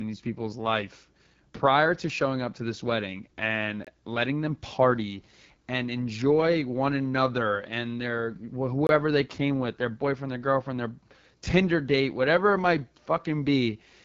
in these people's life prior to showing up to this wedding and letting them party and enjoy one another and their whoever they came with, their boyfriend, their girlfriend, their Tinder date, whatever it might fucking be,